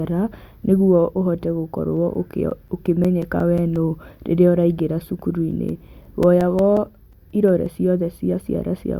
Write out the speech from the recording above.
ciara, nĩguo ũhote gũkorwo ũkĩmenyeka wee nũ rĩrĩa ũraigĩra cukuru-inĩ. Woyagwo irore ciothe cia ciara